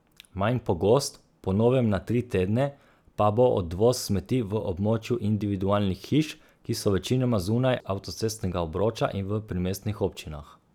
Manj pogost, po novem na tri tedne, pa bo odvoz smeti v območju individualnih hiš, ki so večinoma zunaj avtocestnega obroča, in v primestnih občinah.